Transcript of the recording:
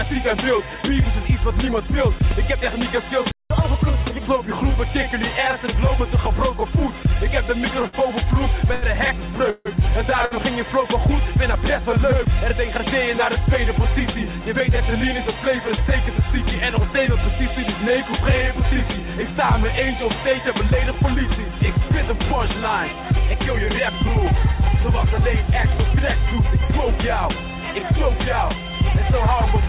ziek en wild, beef is iets wat niemand wil. Ik heb techniek en skills zo overvloed. Dus ik sloop je groep ik kick niet ass en ik loop met een gebroken voet heb de microfoon vervloekt met een hersenspreuk. En daarom ging je flow wel goed, ben naar best wel leuk. En degradeer je naar de tweede positie. Je weet dat je is op leven, zeker de ziek. En nog steeds als precies dus nee, ik hoef geen repetitie. Ik sta met eentje op stage en beledig politie. Ik spit een punchline en kill je rap crew. Zoals alleen X op tracks doet, ik smoke jou, ik choke jou. En zo hou mijn